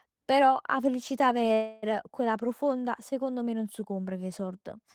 Però 'a felicità vera quella profonda secondo me nun s' compra cu 'e sord.